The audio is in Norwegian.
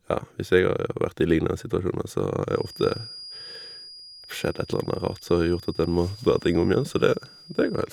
Ja, hvis jeg har vært i liknende situasjoner, så har jeg ofte skjedd et eller anna rart som har gjort at en må dra ting om igjen, så det det går heilt